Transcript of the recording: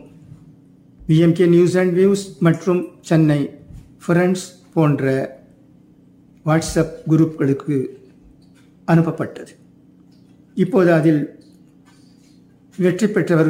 VMK news and views மற்றும் Chennai friends போன்ற WhatsApp குரூப்களுக்கு அனுப்பப்பட்டது இப்போது அதில் வெற்றி